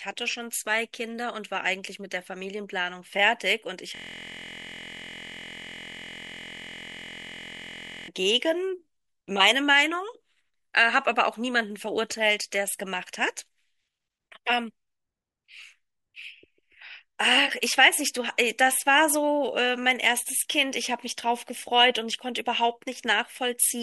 hatte schon zwei Kinder und war eigentlich mit der Familienplanung fertig. Und ich dagegen, meine Meinung, äh, habe aber auch niemanden verurteilt, der es gemacht hat. Ähm, Ach, ich weiß nicht, du, äh, das war so äh, mein erstes Kind. Ich habe mich drauf gefreut und ich konnte überhaupt nicht nachvollziehen,